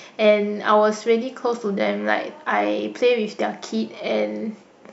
and I was really close to them like I play with their kid and